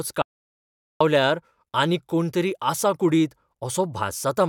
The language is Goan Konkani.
रावल्यार आनीक कोण तरी आसा कुडींत असो भास जाता